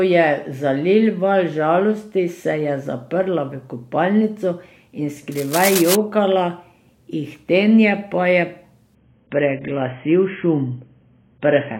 je zalil val žalosti, se je zaprla v kopalnico in skrivaj jokala, ihtenje pa je preglasil šum prhe.